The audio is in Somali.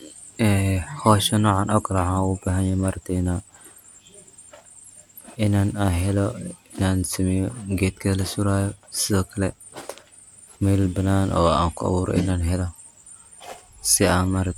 Ee hawshan noocan oo kala waxaan ogu bahanyahy ma arkino ina aan helo inan sameyo geedka lasuraayo sidokale mel banaan oo aan ku abuuro inaan helo si aa ma aragtay